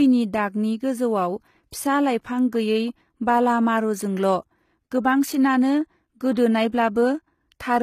दैनि दागनि गोजौआव फिसा लाइफां गैयै बाला मारुजोंल', गोबांसिनानो गोदोनायब्लाबो, थारै